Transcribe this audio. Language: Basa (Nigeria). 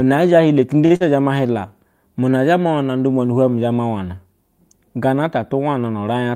ine zhehila te denshi ezhe yas ine zhehila te denshi ezhe hila muna mu zhe mawanna dumua nu huta nu vaiy